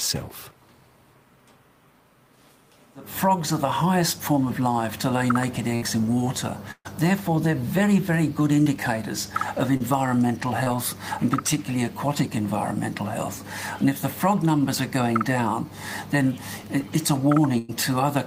itself frogs are the highest form of life to lay naked eggs in water. Therefore, they're very, very good indicators of environmental health and particularly aquatic environmental health. And if the frog numbers are going down, then it's a warning to other